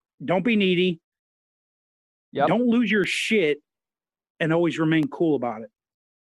don't be needy. Yep. Don't lose your shit and always remain cool about it